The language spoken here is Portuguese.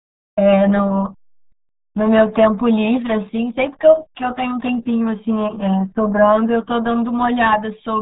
É, no no meu tempo livre, assim, sempre que eu, que eu tenho um tempinho, assim, é, sobrando, eu tô dando uma olhada